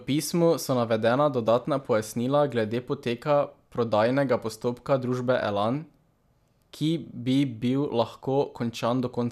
pismu so navedena dodatna pojasnila glede poteka prodajnega postopka družbe Elan, ki bi bil lahko končan do